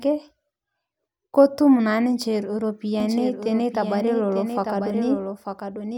kotum naa ninshee ropiyani teneitabari leloo ovakadoni